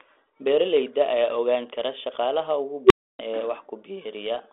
Beeralayda ayaa ogaan kara shaqaalaha ugu ee wax ku biiriya.